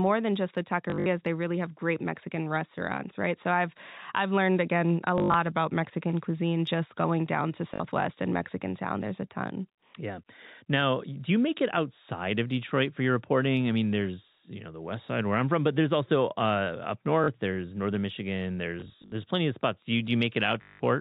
more than just the taquerias. They really have great Mexican restaurants, right? So I've I've learned again a lot about Mexican cuisine just going down to Southwest and Mexican town. There's a ton. Yeah. Now, do you make it outside of Detroit for your reporting? I mean, there's you know the West Side where I'm from, but there's also uh, up north. There's Northern Michigan. There's there's plenty of spots. Do you do you make it out report?